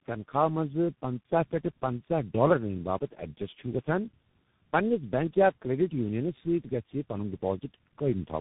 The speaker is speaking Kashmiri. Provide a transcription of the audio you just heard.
تنخواہ منٛز پنٛژاہ پٮ۪ٹھ پنٛژاہ ڈالر نِنہٕ باپَتھ ایڈجسٹ چھِوٕ گژھان، پنٛنِس بینک یا کرٛیٚڈِٹ یونینس سۭتۍ گژھہِ پنُن ڈپازٹ قٲیم تھاوُن۔